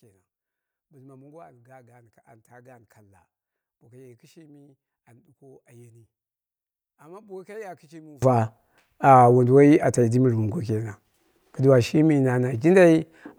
kenan, ɓinma mongo an taa gaan kalla boko kɨshimi an ɗuko ayeni amma bo woi ka ya kɨshimiu ta ah wonduwoi a tai dim ɓɨri mongo kenan kiduwa shjimi na na jindia